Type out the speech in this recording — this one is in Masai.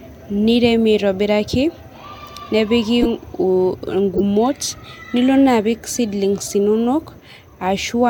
nirem aitobiraki nepiki ingumot, nilo naa apik seedlings inonok ashuu